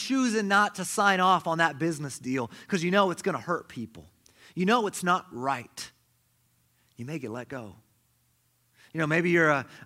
choosing not to sign off on that business deal because you know it's going to hurt people. You know it's not right. You may get let go. You know, maybe you're a,